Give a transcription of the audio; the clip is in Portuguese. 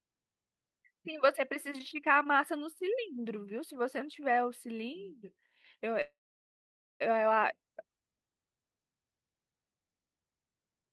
Sim, você precisa esticar a massa no cilindro, viu? Se você não tiver o cilindro, eu, eu, eu a-